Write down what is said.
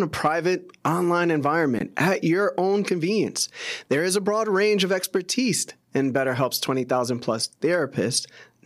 a private online environment at your own convenience. There is a broad range of expertise in BetterHelp's 20,000 plus therapist